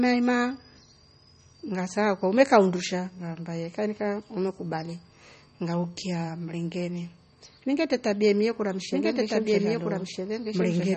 hema ngasako meka hundusha na hambaye kankae ulokubali ngaukia mlingene nge tatar benie uko meshe vingishausha ndalo mlingill